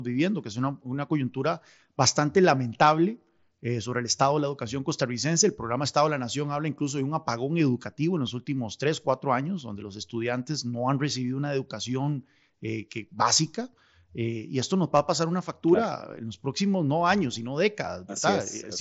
viviendo, que es una, coyuntura bastante lamentable. Eh, sobre el estado de la educación costarricense. El programa Estado de la Nación habla incluso de un apagón educativo en los últimos tres, cuatro años, donde los estudiantes no han recibido una educación eh, que, básica. Eh, y esto nos va a pasar una factura en los próximos, no años, sino décadas, eh,